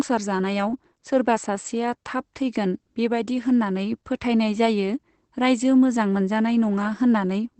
संसार जानायाव सोरबा सासेया थाब थैगोन बिबायदि होन्नानै फोथायनाय जायो रायजो मोजां मोनजानाय नङा होन्नानै